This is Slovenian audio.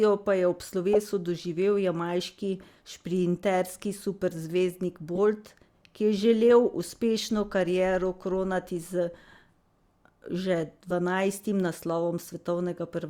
pa je ob slovesu doživel jamajški šprinterski superzvezdnik Bolt, ki je želel uspešno kariero kronati z že dvanajstim naslovom svetovnega